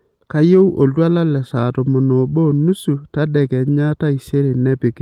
kayieu oltwala le saa tomon obo onusu tadekenya taisere nepiki